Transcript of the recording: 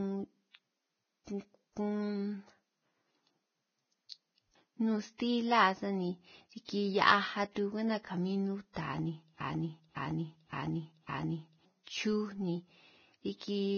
nnun stila sani riki hia'aj atu kwenta kamin nuta, chuj riki